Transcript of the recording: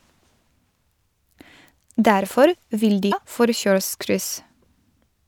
Derfor vil de forkjørskryss.